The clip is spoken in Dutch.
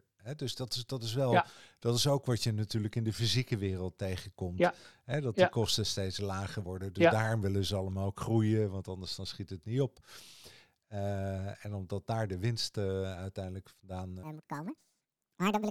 dus dat is, dat is wel, dat is ook wat je natuurlijk in de fysieke wereld tegenkomt. Ja. dat de kosten steeds lager worden. Dus daarom willen ze allemaal ook groeien, want anders dan schiet het niet op. Eh, en omdat daar de winst eh, uiteindelijk vandaan eh, moet komen. Maar dan wil ik